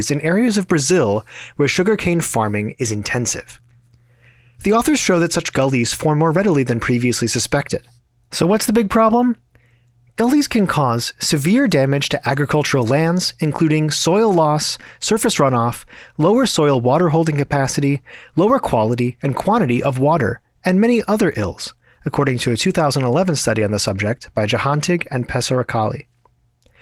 in areas of Brazil where sugarcane farming is intensive. The authors show that such gullies form more readily than previously suspected. So, what's the big problem? Gullies can cause severe damage to agricultural lands, including soil loss, surface runoff, lower soil water holding capacity, lower quality and quantity of water, and many other ills according to a 2011 study on the subject by Jahantigh and Pessarakli.